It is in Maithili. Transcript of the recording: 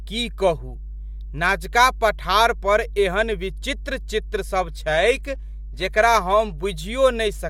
की कहू, नाजका पठार पर एहन विचित्र चित्रसभ छैक जेकरा हम बूझियो नहि